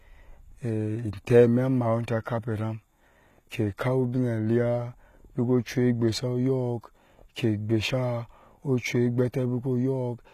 ifemi amaawete kape ram ke kau ubinlaya beko chu agwasa oyɔɔ ke gwar ke cheu igwate oyɔɔ